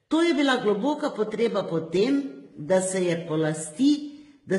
To je bila globoka potreba po tem, da se je polasti, da